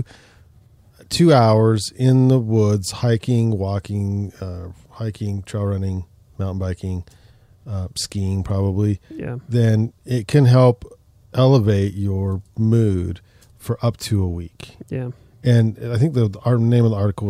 two hours in the woods hiking walking uh, hiking trail running mountain biking uh, skiing probably yeah then it can help elevate your mood for up to a week yeah and I think the, name of the article